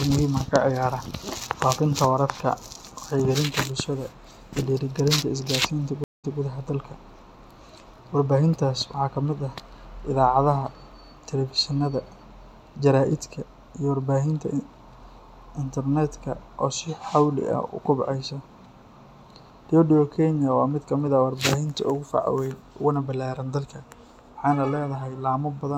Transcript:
muhiim ah ka ciyaara faafinta wararka, wacyigelinta bulshada, iyo dhiirrigelinta isgaarsiinta gudaha dalka. Warbaahintaas waxaa kamid ah idaacadaha, telefishinnada, jaraa'idka, iyo warbaahinta internetka oo si xawli ah u kobcaysa. Radio Kenya waa mid ka mid ah warbaahinta ugu facaweyn uguna ballaaran dalka, waxayna leedahay laamo badan